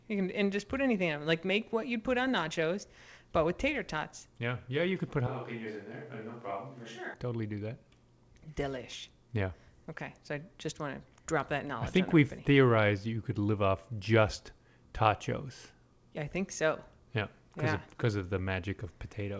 You can and just put anything in Like make what you'd put on nachos, but with tater tots. Yeah. Yeah, you could put jalapenos in there and uh, no problem. You For sure. Totally do that. Delish. Yeah. Okay. So I just want to drop that knowledge. I think we've everybody. theorized you could live off just tachos. Yeah, I think so. Yeah. Because yeah. of, of the magic of potatoes.